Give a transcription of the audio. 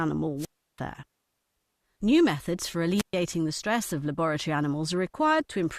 animal welfare. New methods for alleviating the stress of laboratory animals are required to